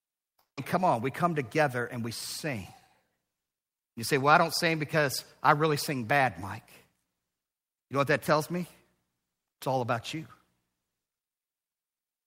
come on, we come together and we sing. You say, Well, I don't sing because I really sing bad, Mike. You know what that tells me? It's all about you